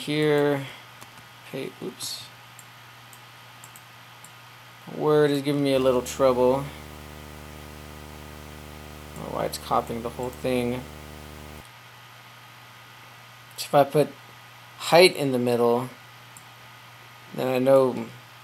here. Okay, oops. Word is giving me a little trouble. why it's copying the whole thing. If I put height in the middle, then I know